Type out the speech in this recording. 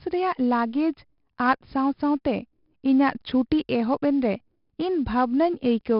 ᱨᱮᱭᱟᱜ ᱞᱟᱜᱮᱡ ᱟᱫ ᱥᱟᱶ ᱥᱟᱶᱛᱮ ᱤᱧᱟᱹᱜ ᱪᱷᱩᱴᱤ ᱮᱦᱚᱵ ᱮᱱᱨᱮ ᱤᱧ ᱵᱷᱟᱵᱽᱱᱟᱧ ᱟᱹᱭᱠᱟᱹᱣ